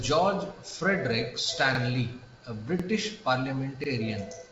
George Fredrick Stanley, a British parliamentarian.